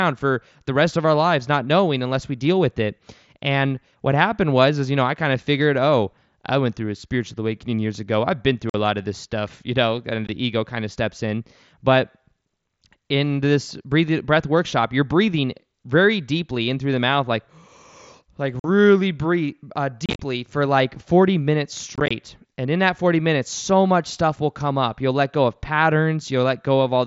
around for the rest of our lives, not knowing unless we deal with it. And what happened was, is, you know, I kind of figured, oh, I went through a spiritual awakening years ago. I've been through a lot of this stuff, you know, and the ego kind of steps in. But in this breath workshop, you're breathing very deeply in through the mouth, like, like really breathe uh, deeply for like 40 minutes straight. And in that 40 minutes, so much stuff will come up. You'll let go of patterns, you'll let go of all